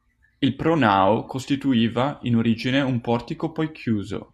Il pronao costituiva, in origine un portico poi chiuso.